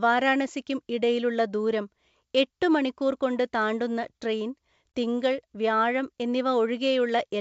വാരാണസിക്കും ഇടയിലുള്ള ദൂരം എട്ടു മണിക്കൂര്‍ കൊണ്ട് താണ്ടുന്ന ട്രെയിന്‍ തിങ്കള്‍, വ്യാഴം എന്നിവ ഒഴികെയുള്ള